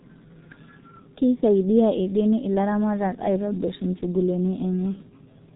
Keisaidia edenii ilaramatak aitobir ichugulini enye